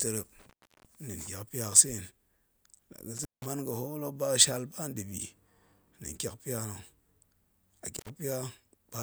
terrep ma̱nin tyakpya hok sen la ga̱zem man gahool ba shat